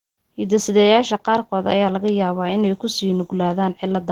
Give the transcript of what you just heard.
Hidde-sideyaasha qaarkood ayaa laga yaabaa inay kuu sii nuglaadaan cilladda.